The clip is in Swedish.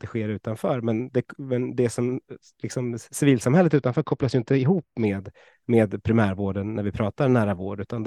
det sker utanför, men det, men det som liksom, civilsamhället utanför kopplas ju inte ihop med med primärvården när vi pratar nära vård, utan det